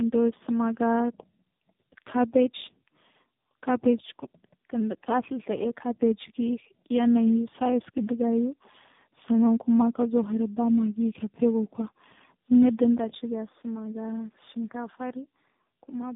ainiɗa sum aga kabeg ga ɗha ɗhaya kaba g gi yanayin scis ɗiga yu sannan kuma gasai hir bammagi gafego kwa indidaci gatsum aga shinkafa ri kuma